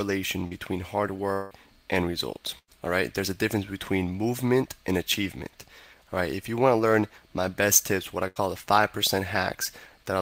correlation between hard work and results. All right? There's a difference between movement and achievement. All right? If you want to learn my best tips, what I call the 5% hacks that